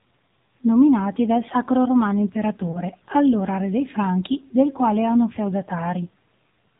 Nominati dal Sacro Romano Imperatore, allora Re dei Franchi, del quale erano feudatari.